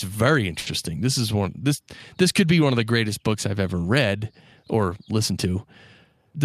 very interesting. This is one this this could be one of the greatest books I've ever read or listened to. The